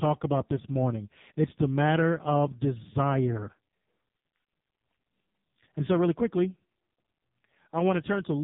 talk about this morning. It's the matter of desire. And so, really quickly, I want to turn to Luke